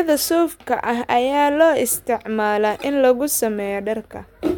suufka ah ayaa loo isticmaalaa in lagu sameeyo dharka.